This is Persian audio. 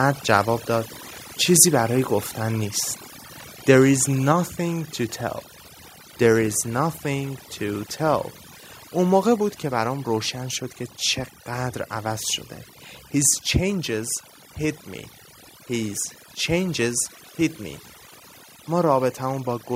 جواب داد چیزی برای گفتن نیست There is nothing to tell There is nothing to tell اون موقع بود که برام روشن شد که چقدر عوض شده His changes hit me His changes hit me ما رابطه با